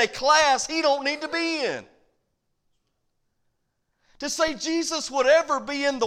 a class he don't need to be in. To say Jesus would ever be in the